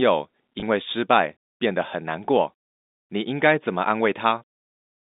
友因为失败变得很难过，你应该怎么安慰他？